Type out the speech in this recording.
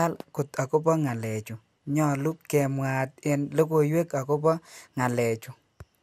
kot akopo ngalechu, Nyolu kemwaat en logoiiwek agopo ngalechu.